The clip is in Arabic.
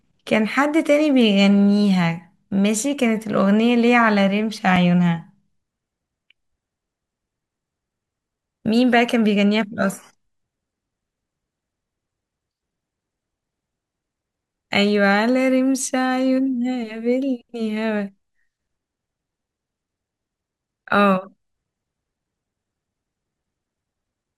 كان حد تاني بيغنيها ماشي كانت الأغنية ليه على رمش عيونها مين بقى كان بيغنيها في الأصل أيوة على رمش عيونها يا بني هوا اه